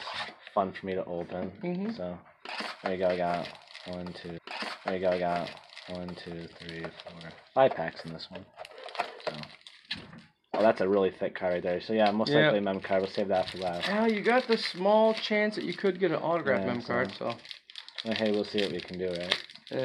fun for me to open. Mm -hmm. So there you go. I got one, two, three, four, five packs in this one. So. Oh, that's a really thick card right there. So yeah, most yeah. likely mem card. We'll save that for last. Now ah, you got the small chance that you could get an autograph yeah, mem so. card, so. Well, hey, we'll see what we can do, right? Uh